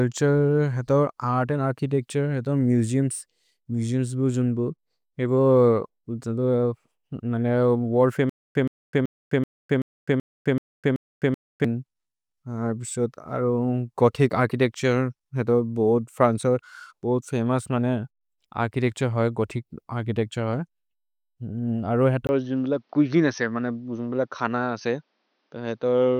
culture, art and architecture, museums, museums बुजुम्बु एबो जदु world famous Rodin, gothic architecture फ्रन्çओइस् बुजुम्बु बोहोत् फमोउस् अर्छितेच्तुरे होइ, गोथिच् अर्छितेच्तुरे होइ अरो जदु जुम्बुल चुइसिने असे, जुम्बुल खन असे विने,